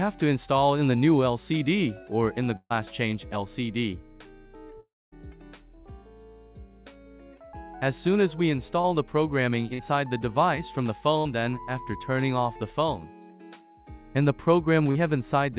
have to install in the new LCD or in the glass change LCD. As soon as we install the programming inside the device from the phone then, after turning off the phone, and the program we have inside the